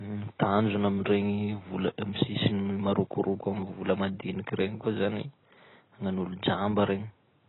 Tanjona am'regny vola- amy sisiny marokoroko amy vola madiniky regny koa zany gnan'olo jamba regny,